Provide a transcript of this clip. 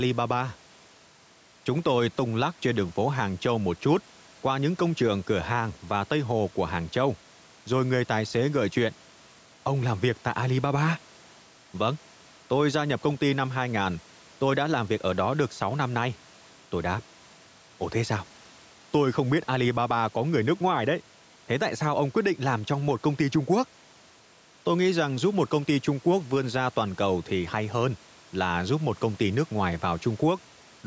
Alibaba. Chúng tôi tung lắc trên đường phố Hàng Châu một chút, qua những công trường cửa hàng và Tây Hồ của Hàng Châu. Rồi người tài xế gợi chuyện, ông làm việc tại Alibaba. Vâng, tôi gia nhập công ty năm 2000, tôi đã làm việc ở đó được 6 năm nay. Tôi đáp, ồ thế sao? Tôi không biết Alibaba có người nước ngoài đấy. Thế tại sao ông quyết định làm trong một công ty Trung Quốc? Tôi nghĩ rằng giúp một công ty Trung Quốc vươn ra toàn cầu thì hay hơn là giúp một công ty nước ngoài vào Trung Quốc.